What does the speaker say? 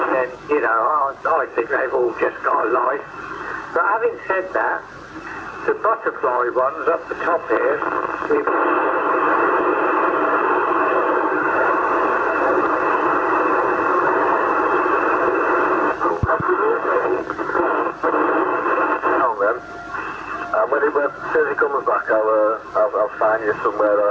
I, I think they've all just got a life. But having said that, the butterfly ones up the top here, we've uh, when it when, as soon he comes back, I'll, uh, I'll, I'll find you somewhere and